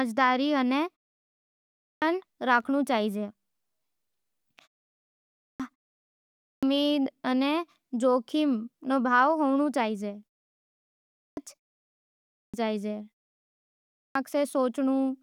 समझदारी अने संतुलन राखण चैजा। उम्मीद अने जोखिम के भाव होवे, लालच बढ़ावो। दिमाग सै सोचो,